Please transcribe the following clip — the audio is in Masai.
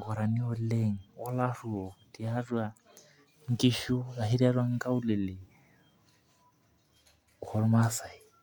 ilmukurani oleng' olarruok tiatua inkishu arashu tiatua inkaulele ormaasai